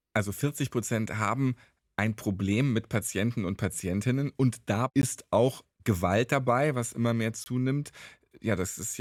Also 40 Prozent haben ein Problem mit Patienten und Patientinnen und da ist auch Gewalt dabei, was immer mehr zunimmt. Ja, das ist